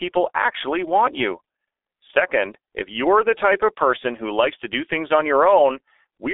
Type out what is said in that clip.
people actually want you. Second, if you're the type of person who likes to do things on your own, we